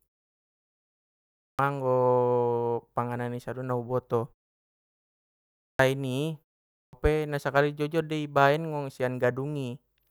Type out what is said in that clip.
ima anggo panganan i sadun nau boto selain i? pe nasakali jot jot dei i baen sian gadung i,